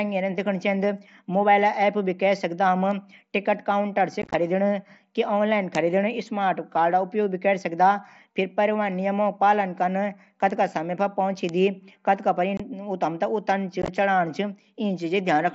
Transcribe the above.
दिखण चैंद। आनलाइन भी सब देख सकदा। पूरी डिटेल्स जानकारी बाद ही। बुक कै सकदा ।